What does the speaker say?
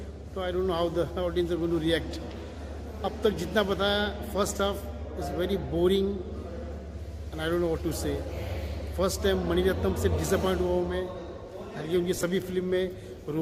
हैं तो I don't know how the audience are going to react अब तक जितना बताया first half is very boring and I don't know what to say first time Mani Ratnam से disappoint हुआ हूँ मैं हालांकि उनकी सभी फिल्म में